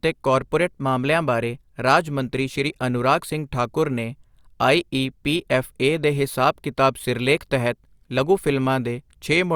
ਅਤੇ ਕਾਰਪੋਰੇਟ ਮਾਮਲਿਆਂ ਬਾਰੇ ਰਾਜ ਮੰਤਰੀ ਸ਼੍ਰੀ ਅਨੁਰਾਗ ਸਿੰਘ ਠਾਕੁਰ ਨੇ I E P F A ਦੇ ਹਿਸਾਬ ਕਿਤਾਬ ਸਿਰਲੇਖ ਤਹਿਤ ਲਘੂ ਫ਼ਿਲਮਾਂ ਦੇ ਛੇ